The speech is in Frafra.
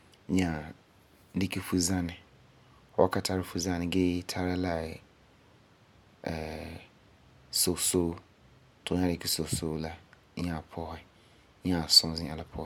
bii fu san tara la soosoo nyaa pɔsɛ nyaa so zi'an la puan.